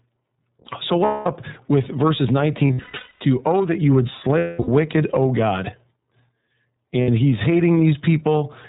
So, what's up with verses 19 through 22? Oh, that you would slay the wicked, oh God. And he's hating these people.